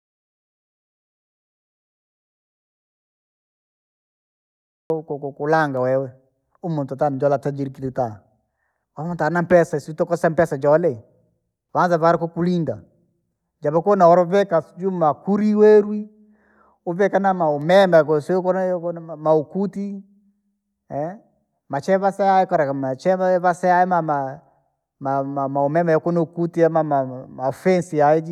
kuku kulanga wewe, umuntu tani jola tajiri kilita. Umuntu anapesa suitukosa mpesa jole, kwanza valikukulinda, japokuwa naoloveka sijui makuli welwi, vika na maumeme kusyukula maukuti. macheva saa- ikolege macheva eva siamama, ma- ma- maumeme kuno ukutie ma- ma- ma- mafensi yaiji,